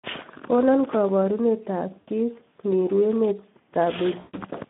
konon koborunet ab kiit nru emet en beijing